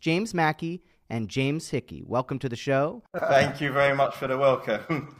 James Mackie and James Hickey. Welcome to the show. Thank you very much for the welcome.